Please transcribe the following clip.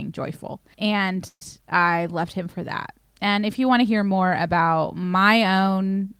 joyful, and I loved him for that. And if you want to hear more about my own